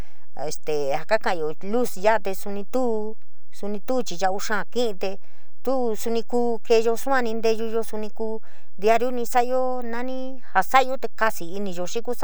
este kakayo luz luz yaa te suni tuu, suni tuu chii, yauu xáá ki’i te tuu suni kuu keeyo syabu ntetuyo, suni kuu diariu ni sa’ayo nani jaa sa’ayo nani jaa sa’ayo te kasi iniyo xii